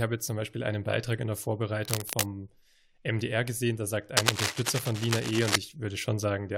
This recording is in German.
habe jetzt zum Beispiel einen Beitrag in der Vorbereitung vom MDR gesehen, da sagt ein Unterstützer von Lina E. und ich würde schon sagen, der